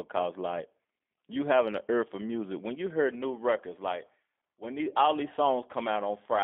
because like you having an ear for music. When you hear new records, like when these, all these songs come out on Friday